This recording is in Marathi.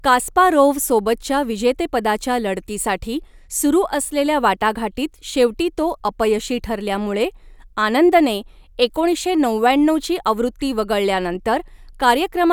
कास्पारोव्हसोबतच्या विजेतेपदाच्या लढतीसाठी सुरू असलेल्या वाटाघाटीत शेवटी तो अपयशी ठरल्यामुळे, आनंदने एकोणीसशे नवव्याण्णऊ ची आवृत्ती वगळल्यानंतर कार्यक्रमामध्ये